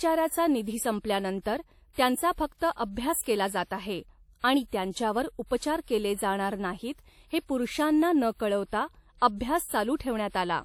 उपचाराचा निधी संपल्यानंतर, त्यांचा फक्त अभ्यास केला जात आहे आणि त्यांच्यावर उपचार केले जाणार नाहीत हे पुरुषांना न कळवता अभ्यास चालू ठेवण्यात आला.